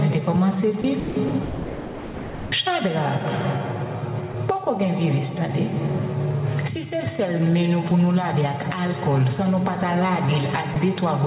commence à vivre. Chade rade, poko gen virus tade. Si sel sel menou pou nou lave ak alkol, san nou pata lagil ak detwa